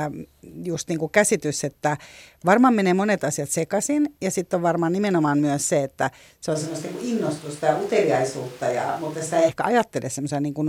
just niin kuin käsitys, että varmaan menee monet asiat sekaisin ja sitten on varmaan nimenomaan myös se, että se on semmoista niin kuin innostusta ja uteliaisuutta, ja, mutta sitä ei ehkä ajattele semmoisena niin